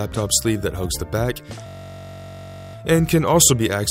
laptop sleeve that hugs the back and can also be accessed